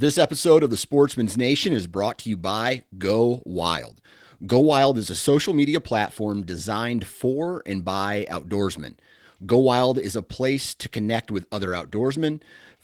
This episode of the Sportsman's Nation is brought to you by Go Wild. Go Wild is a social media platform designed for and by outdoorsmen. Go Wild is a place to connect with other outdoorsmen,